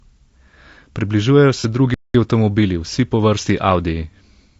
Približujejo se drugi avtomobili, vsi po vrsti audiji.